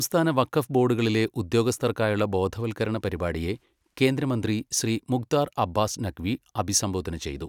സംസ്ഥാന വഖഫ് ബോർഡുകളിലെ ഉദ്യോഗസ്ഥർക്കായുള്ള ബോധവൽക്കരണ പരിപാടിയെ കേന്ദ്ര മന്ത്രി ശ്രീ മുക്താർ അബ്ബാസ് നഖ്വി അഭിസംബോധന ചെയ്തു